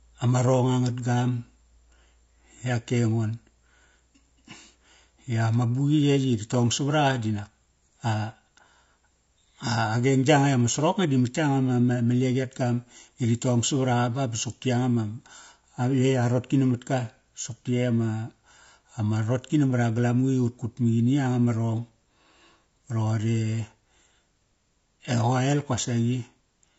ama rong angat gam. Yak e engon. I a mabuqi yey i ri tong savar aqa dinak, a, a qeng yanga i ama sarok nga di mat yanga ma, ma, ma liaqi at gam. I ri tong savar aqa ba ba suk ti yanga man, a, a yey a rotki namat ka. Suk ta yey ama rotki namat a galamuqi i qat kut maqi ni yanga ma rong. Roqor e, e qoel kosaqi.